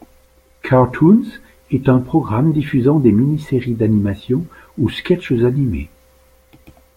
Cartoons est un programme diffusant des mini- séries d'animation ou sketches animés.